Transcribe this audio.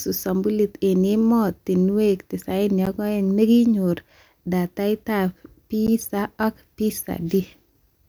sampuli eng ematinwek 92 nekinyoru dataitab PISA ak PISA-D